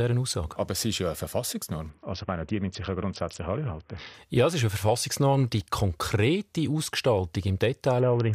dieser Aussage. Aber es ist ja eine Verfassungsnorm. Also ich meine, die müssen sich ja grundsätzlich alle halten. Ja, es ist eine Verfassungsnorm. Die konkrete Ausgestaltung im Detail allerdings